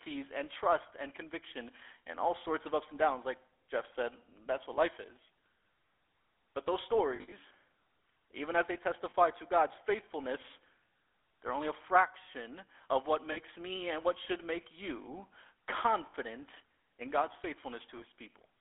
and trust and conviction and all sorts of ups and downs. Like Jeff said, that's what life is. But those stories, even as they testify to God's faithfulness, they're only a fraction of what makes me and what should make you confident in God's faithfulness to his people,